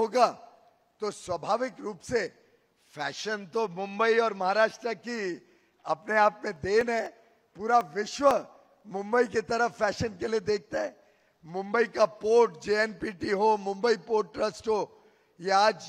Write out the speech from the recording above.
होगा तो स्वाभाविक रूप से फैशन तो मुंबई और महाराष्ट्र की अपने आप में देन है पूरा विश्व मुंबई की तरफ फैशन के लिए देखता है मुंबई का पोर्ट जेएनपीटी हो मुंबई पोर्ट ट्रस्ट हो या आज